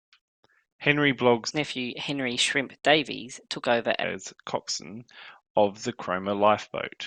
Henry Blogg's nephew Henry "Shrimp" Davies took over as coxswain of the Cromer Lifeboat.